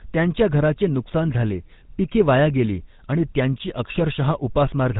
त्यांच्या घराचे नुकसान झाले, पिके वाया गेली आणि त्यांची अक्षरशः उपासमार